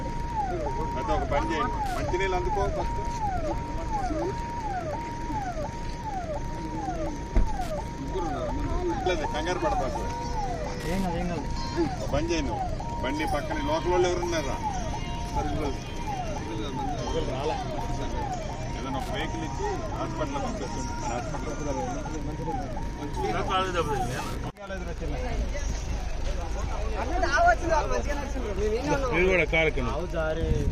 పెద్ద ఒక పని చేయండి మంచినీళ్ళు అందుకో ఫస్ట్ కంగారు పడతారు పని చేయను బండి పక్కన లోకల్ వాళ్ళు ఎవరున్నారా సరే రాలే అతను ఒక వెహికల్ ఇచ్చి హాస్పిటల్ పంపిస్తుంది హాస్పిటల్ కూడా కార్యక్రమం